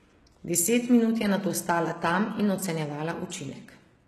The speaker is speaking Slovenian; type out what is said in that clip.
Deset minut je nato stala tam in ocenjevala učinek.